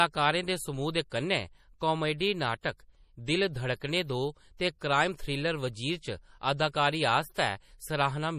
कलाकारें दे समूह् दे कन्नै कामेडी नाटक 'दिल धड़कने दो' ते क्राइम थ्रिलर 'वजीर' च अदाकारी आस्तै सराह्‌ना